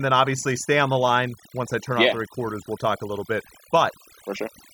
then obviously stay on the line. Once I turn yeah. off the recorders, we'll talk a little bit. But for sure.